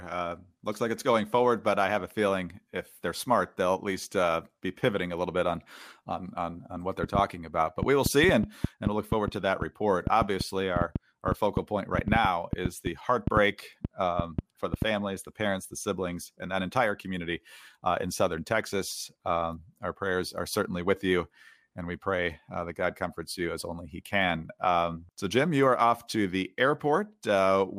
Uh, looks like it's going forward, but I have a feeling if they're smart, they'll at least uh, be pivoting a little bit on, on, on on what they're talking about. But we will see, and and we'll look forward to that report. Obviously, our our focal point right now is the heartbreak um, for the families, the parents, the siblings, and that entire community uh, in southern Texas. Um, our prayers are certainly with you. And we pray uh, that God comforts you as only He can. Um, so, Jim, you are off to the airport. Uh, we